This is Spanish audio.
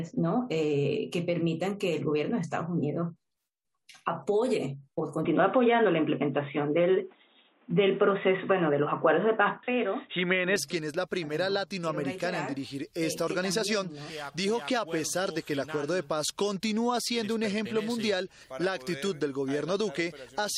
¿no? Eh, que permitan que el gobierno de Estados Unidos apoye o continúe apoyando la implementación del, del proceso, bueno, de los acuerdos de paz, pero... Jiménez, quien es la primera latinoamericana en dirigir esta este organización, dijo que a pesar de que el acuerdo de paz continúa siendo un ejemplo mundial, la actitud del gobierno Duque ha